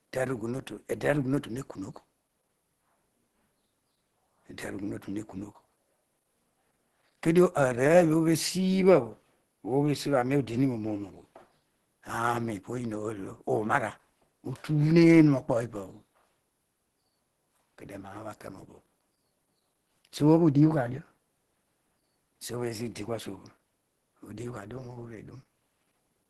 ede rughunotu ederighuudu ne kunughu kedio ahooy obho esibhabho obho esibhabho aami odii monoom obho aasoi poony ony olo ou mao aroi kutughun eei rookpoipobho kedio eroa obho akeio bool esiobhobho udighahio esio bho bho ezila udikua suosi udighadio